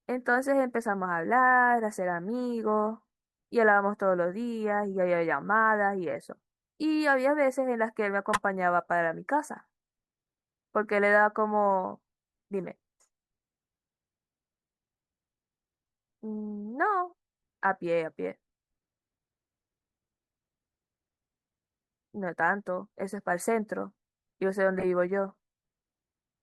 Entonces empezamos a hablar, a ser amigos, y hablábamos todos los días, y había llamadas y eso. Y había veces en las que él me acompañaba para mi casa, porque le daba como, dime, "Mm, no, a pie, a pie, no tanto, eso es para el centro, yo sé dónde vivo yo.